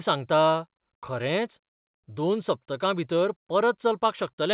सांगतां, खरेंच? दोन सप्तकांभीतर परत चलपाक शकतलें